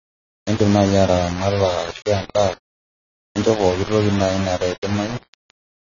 indim naibataramata aisho endaa ninchoo pookin toki nai nataa idimayu,